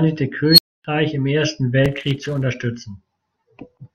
Königreich im Ersten Weltkrieg zu unterstützen.